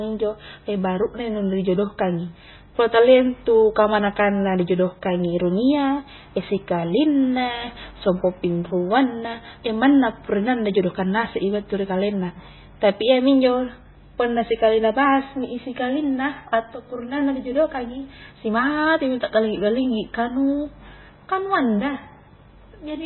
nu barune nu rijodohkangi, punna talia ntu kamanakanna dijodohkangi sikalinna, sompo pinruanna, yamanna purinanna dijodohkan ngase i battu ri kalengna, tapi iyami injo punna sikali nabahasmi i sikalinna atau purinanna dijodohkangi, simatemi ta galli-gallinggi, kah nu, kah nu anda